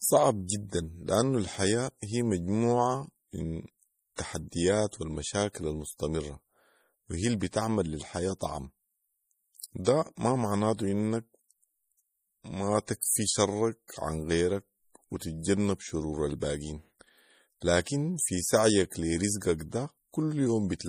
صعب جدا لانه الحياه هي مجموعه من تحديات والمشاكل المستمره وهي البتعمل للحياه طعم. ده ما معناتو انك ما تكفي شرك عن غيرك وتتجنب شرور الباقين لكن في سعيك لي رزقك ده كل يوم